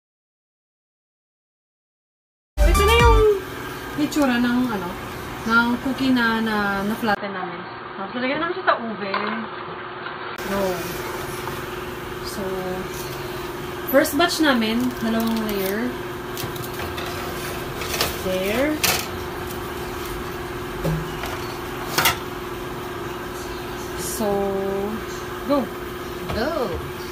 itsura ng, ano, ng cookie na, na, na flatten namin. Tapos, so, nalagyan namin siya sa oven. No. So, first batch namin, dalawang layer. There. So, go. Go.